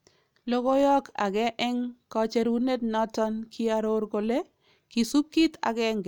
Lokoyook akee en kacherunet noton koiaroor kole " KISUUP KIIT AGENGE